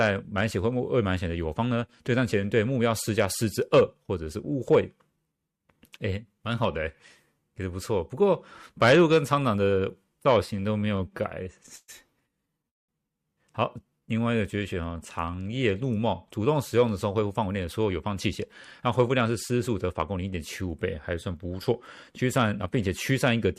在满血或未满血的友方呢，对战前对目标施加四之二或者是误会。哎，蛮好的，也是不错。不过白鹿跟苍长的造型都没有改。好。另外一个绝醒哦，长夜露梦，主动使用的时候恢复范围内的所有有放气血，那恢复量是施术的法攻零一点七五倍，还算不错。驱散啊，并且驱散一个